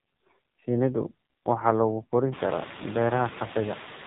Shinnidu waxa lagu korin karaa beeraha kafeega.